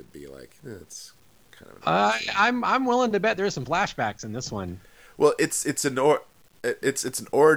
be like that's eh, kind of. Uh, I'm I'm willing to bet there's some flashbacks in this one. Well, it's it's an or it's it's an origin